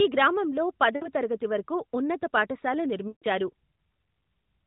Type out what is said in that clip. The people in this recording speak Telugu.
గ్రామంలో పదవ తరగతి వరకు ఉన్నత పాఠశాల నిర్మించారు.